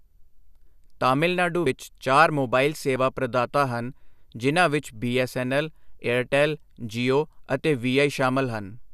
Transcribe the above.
ਤਾਮਿਲਨਾਡੂ ਵਿੱਚ ਚਾਰ ਮੋਬਾਈਲ ਸੇਵਾ ਪ੍ਰਦਾਤਾ ਹਨ ਜਿਨ੍ਹਾਂ ਵਿੱਚ ਬੀ.ਐੱਸ.ਐੱਨ.ਐੱਲ., ਏਅਰਟੈੱਲ, ਜੀਓ ਅਤੇ ਵੀ.ਆਈ. ਸ਼ਾਮਲ ਹਨ।